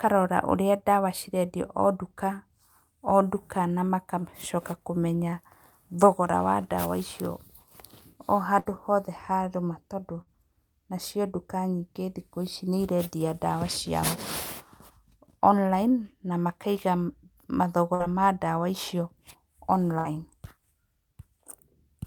makarora ũrĩa ndawa cirendio o nduka o nduka, na magacoka makamenya thogora wa ndawa icio o handũ hothe harũma tondũ nacio nduka nyingĩ thikũ ici nĩ irendia ndawa ciao online, na makaiga mathogora ma ndawa icio online.